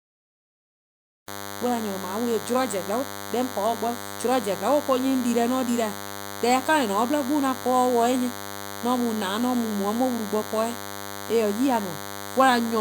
'pin-' :mor on nyor :daa or :ne mor-' a 'wluh 'o :mor 'zorn zen zorn bo, deh 'on po 'de or bo-dih :eh, zorn zen-a glaa'on or-: 'nyi 'on dii-deh 'an di-deh :e, deh-a kind :eh :ne 'de or 'ble 'gbu 'an 'bhorn-dih :eh :eh :korn dhih an mu na-' 'on 'ye 'de or bo 'gbu mu :eh, eh se 'yi-dih :nmor. :mor 'on 'da nyor